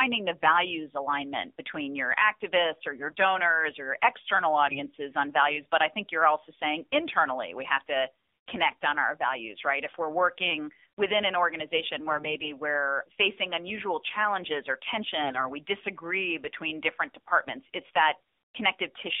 finding the values alignment between your activists or your donors or your external audiences on values. But I think you're also saying internally, we have to connect on our values, right? If we're working within an organization where maybe we're facing unusual challenges or tension or we disagree between different departments, it's that connective tissue